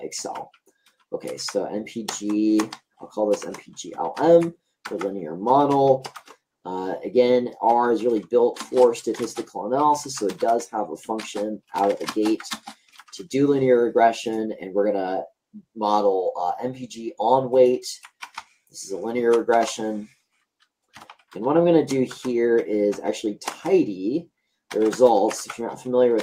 Excel. Okay, so MPG, I'll call this MPGLM for linear model. Uh, again, R is really built for statistical analysis, so it does have a function out of the gate to do linear regression, and we're going to model uh, MPG on weight. This is a linear regression. And what I'm going to do here is actually tidy the results. If you're not familiar with